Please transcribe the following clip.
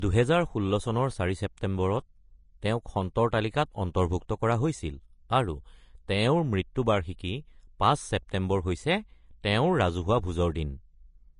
২০১৬ চনৰ ৪ ছেপ্টেম্বৰত তেওঁক সন্তৰ তালিকাত অন্তৰ্ভুক্ত কৰা হৈছিল, আৰু তেওঁৰ মৃত্যু বাৰ্ষিকী ৫ ছেপ্টেম্বৰ হৈছে তেওঁৰ ৰাজহুৱা ভোজৰ দিন।